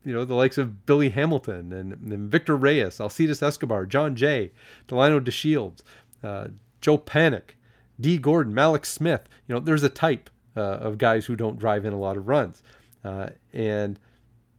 you know, the likes of Billy Hamilton and, and Victor Reyes, Alcides Escobar, Jon Jay, Delino DeShields, uh, Joe Panik, Dee Gordon, Mallex Smith. You know, there's a type uh, of guys who don't drive in a lot of runs, uh, and